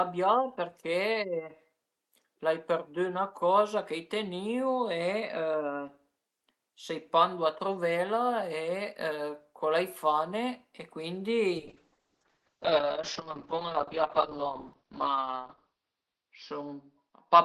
ënrabià perché l'ai përdü 'na coza che a i tenìu e sai ëndua truvela e co l'ai fane e cuindi sun ën po ënrabià për lon, ma sun pa